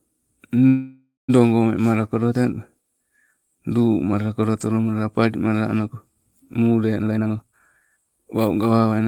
ndoo goo wemalakolo tang, lumalakolo tolomalala apalimalala nappo mulenala enang oh, wau gawe wainang